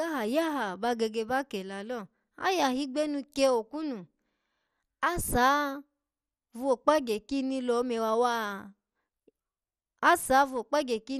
kaha yahaba gege ba kela lo ayaha igbenu kye okwunu asaha vokpagye kini lo ome wawa-asaha vokpagye